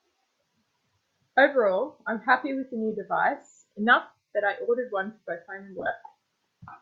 Overall I'm happy with the new device, enough that I ordered one for both home and work.